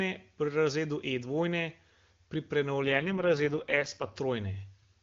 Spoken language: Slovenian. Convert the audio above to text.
pri razredu E dvojne, pri prenovljenem razredu S pa trojne.